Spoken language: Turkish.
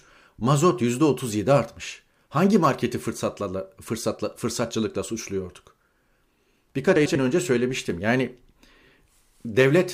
mazot %37 artmış. Hangi marketi fırsatla, fırsatla, fırsatçılıkla suçluyorduk? Birkaç ayın önce söylemiştim. Yani devlet,